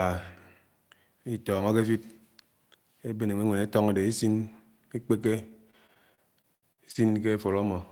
àlitóngòké afid ebén ánwénwèn atóng adé ekpèké esiñ ké éfoōd ámō